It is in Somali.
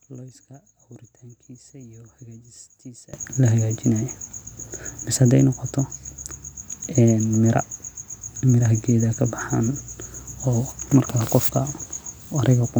umaleynaya, gedkisa iyo hagajistisa, mise haday nogoto miraha geedka kabahaan marka gofka